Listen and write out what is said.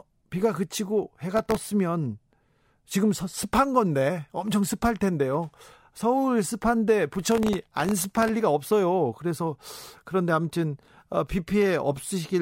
비가 그치고 해가 떴으면 지금 습한 건데 엄청 습할 텐데요. 서울 습한데 부천이 안 습할 리가 없어요. 그래서 그런데 아무튼 비 피해 없으시길